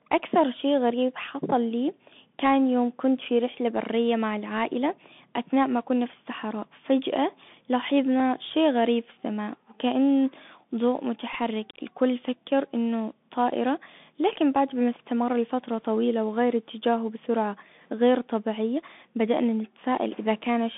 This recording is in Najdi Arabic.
اكثر شيء غريب حصل لي كان يوم كنت في رحلة برية مع العائلة اثناء ما كنا في الصحراء فجأة لاحظنا شيء غريب في السماء وكأن ضوء متحرك الكل فكر انه طائرة لكن بعد ما استمر لفترة طويلة وغير اتجاهه بسرعة غير طبيعية بدأنا نتسائل اذا كان